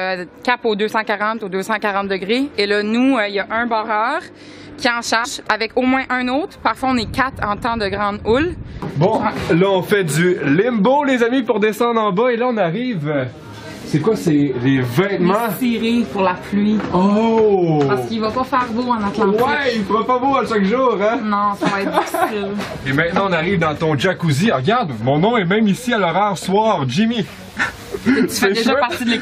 euh, cap au 240, au 240 degrés, et là, nous, il y a un barreur qui en charge avec au moins un autre. Parfois, on est quatre en temps de grande houle. Bon, là, on fait du limbo, les amis, pour descendre en bas. Et là, on arrive c'est quoi, ces les vêtements? Les cirés pour la pluie. Oh! Parce qu'il va pas faire beau en Atlantique. Ouais, il fera pas beau à chaque jour, hein? Non, ça va être difficile. Et maintenant, on arrive dans ton jacuzzi. Ah, regarde, mon nom est même ici à l'horaire soir, Jimmy. tu fais déjà partie de